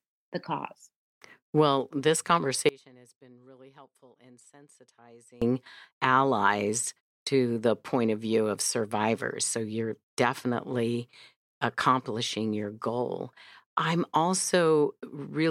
the cause. Well, this conversation allies to the point of view of survivors. So you're definitely accomplishing your goal. I'm also really